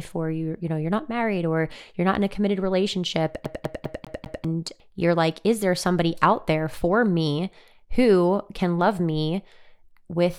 or you you know you're not married or you're not in a committed relationship and you're like is there somebody out there for me who can love me with